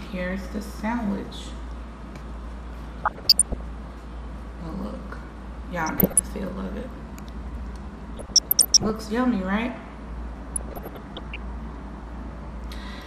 here's the sandwich. Oh look, y'all get the feel of it. Looks yummy, right?